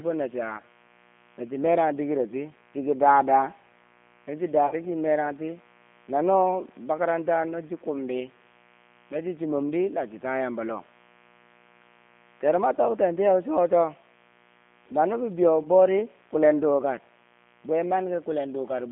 fo na chia na chi marang dikero tii, chiki da da no chi daa ri chii marang ti nano makaranta no chii kum di, no chii chumom di, la chi ta yambo loh. kero ma tokten tiyeu cho wo cho nano bi beiyo bou ri, kwilen dukar, bwe man ki kwilen duukar